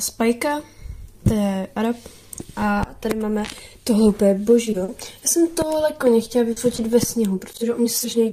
Spajka, to je Arab. A tady máme Tohle úplně boží, jo. Já jsem tohle koně chtěla vyfotit ve sněhu, protože on mě strašně líbí,